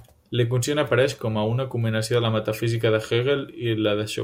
L'inconscient apareix com a una combinació de la metafísica de Hegel i la de